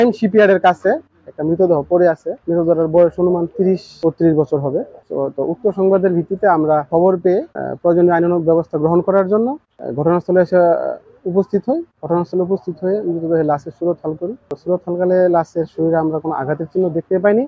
শিপইয়ার্ডের কাছে একটা মৃতদেহ পড়ে আছে মৃতদেহের বয়স অনুমান তিরিশ বত্রিশ বছর হবে তো উক্ত সংবাদের ভিত্তিতে আমরা খবর পেয়ে প্রয়োজনীয় আইনানুক ব্যবস্থা গ্রহণ করার জন্য ঘটনাস্থলে এসে উপস্থিত হই ঘটনাস্থলে উপস্থিত হয়ে মৃতদেহের লাশের সুরত হাল করি সুরত হালকালে লাশের শরীরে আমরা কোনো আঘাতের চিহ্ন দেখতে পাইনি